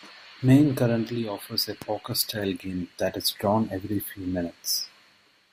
Maine currently offers a poker-style game that is drawn every few minutes.